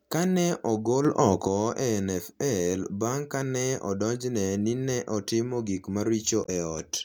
ka ne ogol oko e NFL bang’ ka ne odonjne ni ne otimo gik maricho e ot.